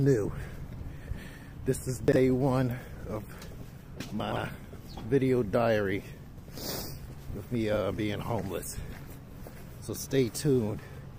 new. This is day one of my video diary with me uh, being homeless. So stay tuned.